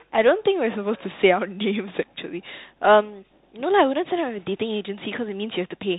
I don't think we're supposed to say our names actually um no lah wouldn't sign up with dating agency cause that means you have to pay